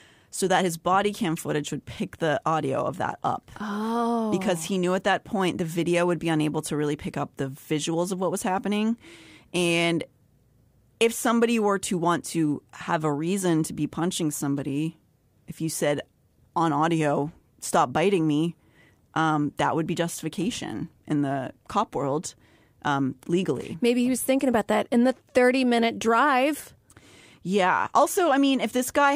so that his body cam footage would pick the audio of that up. Oh. Because he knew at that point the video would be unable to really pick up the visuals of what was happening. And if somebody were to want to have a reason to be punching somebody, if you said on audio, stop biting me, um, that would be justification in the cop world um, legally. Maybe he was thinking about that in the 30 minute drive. Yeah. Also, I mean, if this guy